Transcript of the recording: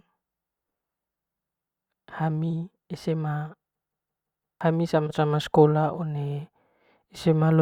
hami esema hami cama cama sekola one esema